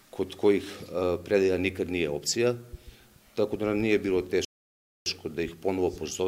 kod kojih e, predaja nikad nije opcija, tako da nam nije bilo teško da ih ponovo pozovemo